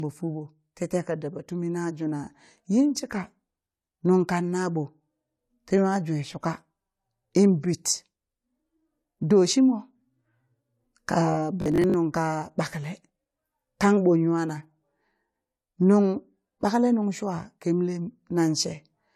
ɓo fuɓo titeka daba tumi najuna yin shika nung kan naɓo ti nwa jwe shuka in bit do shimo ka benen nungka ɓakale kangɓo nwana nung ɓakale nung shwa kemlem nan she